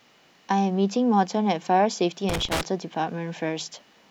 I am meeting Morton at Fire Safety and Shelter Department first